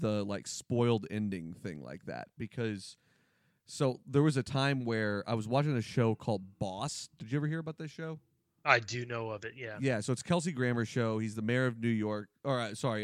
the like spoiled ending thing like that because so there was a time where I was watching a show called Boss. Did you ever hear about this show? I do know of it. Yeah. Yeah. So it's Kelsey Grammer's show. He's the mayor of New York, All right. Uh, sorry,